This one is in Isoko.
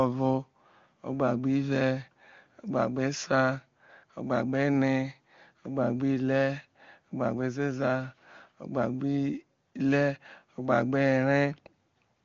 ogbagesa ogbagbe de ogbagbezeza ogbagbeile ogbagbere